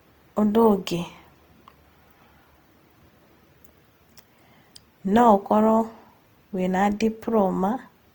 Ũndũ ũngĩ no ũkorwo wĩna diploma